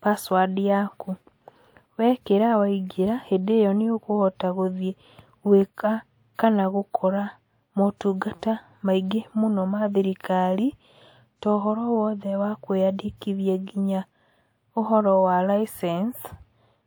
password yaku. Wekĩra waingĩra hĩndĩ ĩyo nĩ ũkũhota gũthiĩ gwĩka kana gũkora motungata maingĩ mũno ma thirikari. Ta ũhoro wothe wa kwĩandĩkithia nginya ũhoro wa license